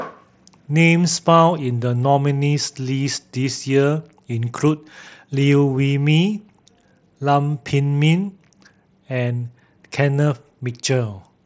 names found in the nominees' list this year include Liew Wee Mee Lam Pin Min and Kenneth Mitchell